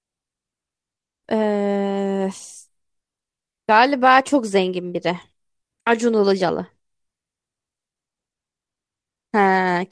Ee, galiba çok zengin biri. Acun Ilıcalı. Ha,